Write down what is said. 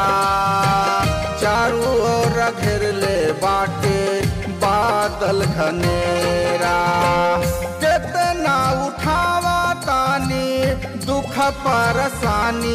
चारों ओर घेर ले बाटे बादल घनेरा जितना उठावा तानी दुख परेशानी